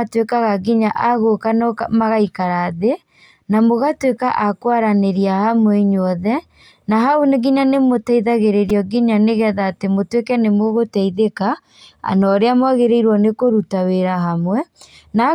matwĩkaga nginya agũka na magaikara thĩ na mũgatwĩka akwaranĩria hamwe inyuothe na hau nginya ni mũteithagĩrĩrio nginya nĩgetha mũtũĩke nĩ mũgũteithĩka na ũrĩa mwagĩrĩirwo nĩ kũrũta wĩra hamwe na